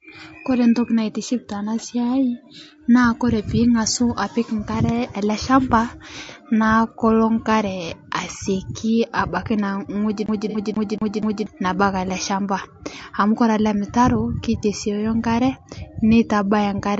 Kore ntoki naitiship tana siai naa kore piingasu apik nkare akee ale shampa naa kolo nkare asiekii abaki naa ng'oji nabaki alee shampa amu kore ale mtaroo keitesioyo nkare neitabaya nkare